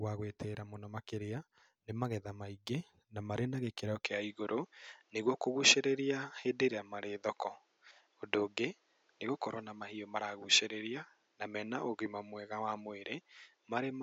wa gwĩtĩĩra mũno makĩria, nĩ magetha maingĩ, na marĩ na gĩkĩro kĩa igũrũ nĩgwo kũgucĩrĩria hĩndĩ ĩrĩa marĩ thoko. Ũndũ ũngĩ, nĩ gũkorwo na mahiũ maragucĩrĩria na mena ũgima mwega wa mwĩrĩ, marĩ